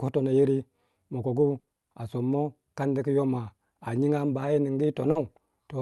kotonu yiri mokogo a somau kadda ku yoma a kinga mbayo ningu tonou